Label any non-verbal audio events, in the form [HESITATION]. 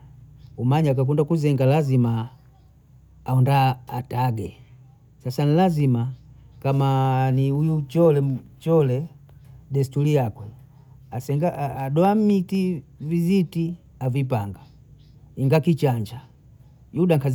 umanya kwa kwenda kuzenga lazima anda atage, sasa ni lazima kama [HESITATION] huyu nchore mchore desturi yakwe asenga Adwa miti mwiziti avipanga, inga kichanja, nyumba